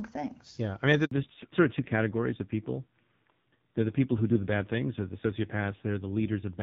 things. Yeah. I mean, there's sort of two categories of people they're the people who do the bad things, are the sociopaths, they're the leaders of